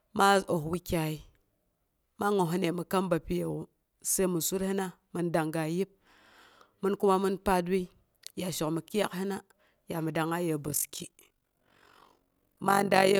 ma osa wukyai, ma ossɨnəi mi kam bapyiyewu, sai mi su hina min danga yib mɨn kume min paar wui, ya shoh mi kɨiyakshuna ya mi dangnga yə bəski, maa daa ye